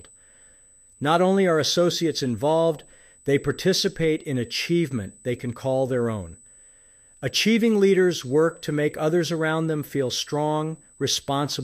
Not only are associates involved, they participate in achievement they can call their own. Achieving leaders work to make others around them feel strong, responsible,